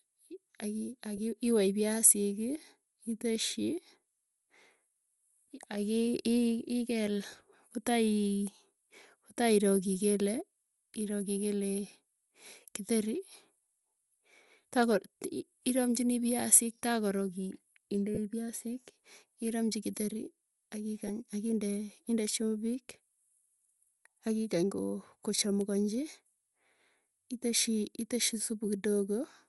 aki akiwai iwai piasiki akiteschi. Akii ikel kotai iroo kiikele iroo kikelee githeri tako iramchinii piasik takoroki indei piasik iramchi kitheri akikany, akikany akinde inde chumvik. Akikany koo kochamukanchi iteschii iteschii supu kidogo.